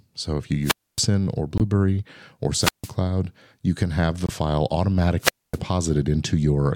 So if you use Libsyn or Blubrry or SoundCloud, you can have the file automatically deposited into your